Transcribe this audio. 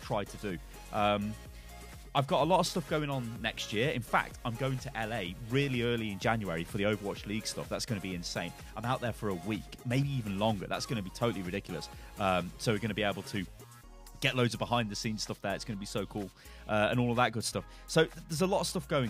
tried to do. Um, I've got a lot of stuff going on next year. In fact, I'm going to LA really early in January for the Overwatch League stuff. That's going to be insane. I'm out there for a week, maybe even longer. That's going to be totally ridiculous. Um, so we're going to be able to get loads of behind the scenes stuff there. It's going to be so cool uh, and all of that good stuff. So there's a lot of stuff going